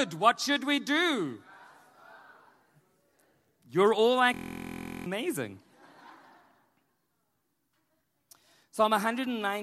what should we do? You're all like amazing. Psalm 119